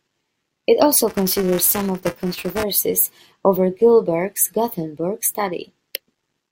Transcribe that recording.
It also considered some of the controversies over Gillberg's Gothenburg study.